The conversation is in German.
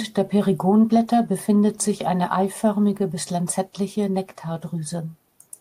der Perigonblätter befindet sich eine eiförmige bis lanzettliche Nektardrüse.